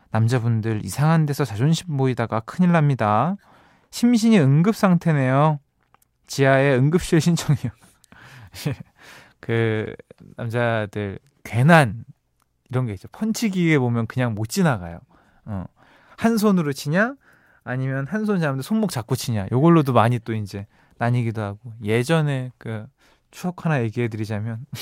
남자분들 이상한 데서 자존심 보이다가 큰일 납니다. 심신이 응급 상태네요. 지하에 응급실 신청이요. 예. 그 남자들 괜한 이런 게 있죠. 펀치 기에 보면 그냥 못 지나가요. 어. 한 손으로 치냐 아니면 한 손 잡는데 손목 잡고 치냐 요걸로도 많이 또 이제 나뉘기도 하고 예전에 그 추억 하나 얘기해 드리자면